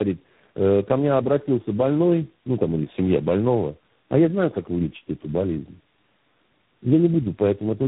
говорит, э, ко мне обратился больной, ну там или семья больного, а я знаю, как вылечить эту болезнь. Я не буду поэтому этого